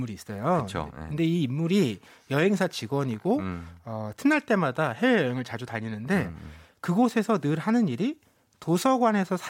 있어요. 그쵸. 예. 근데 이 인물이 여행사 직원이고 음. 어, 틈날 때마다 해외 여행을 자주 다니는데 음. 음. 그곳에서 늘 하는 일이 도서관에서